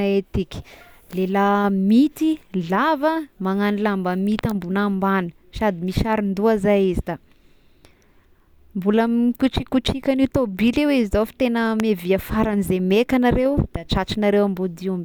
aty ky, lehilahy minty, lava, magnano lamba minty ambony ambany sady misarin-doha zay izay da mbola mikotrikotriky an'io tômobily io izy zao fa tegna miavy faragn'ny ze maika agnareo da tratrignareo ambody omby